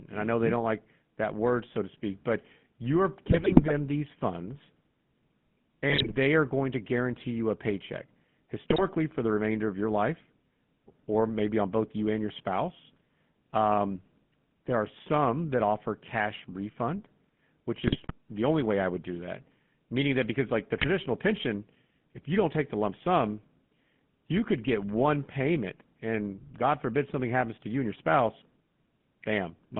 And I know they mm-hmm. don't like that word, so to speak, but you're giving them these funds and they are going to guarantee you a paycheck historically for the remainder of your life or maybe on both you and your spouse. Um, there are some that offer cash refund, which is the only way I would do that. Meaning that because like the traditional pension, if you don't take the lump sum, you could get one payment and God forbid something happens to you and your spouse, bam,